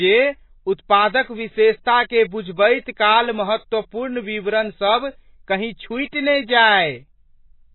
जे उत्पादक विशेषताकेँ बुझबैत काल महत्वपूर्ण विवरण सब कहीँ छुटि ने जाए।